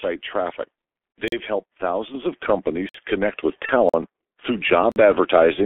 site traffic. They've helped thousands of companies connect with talent through job advertising,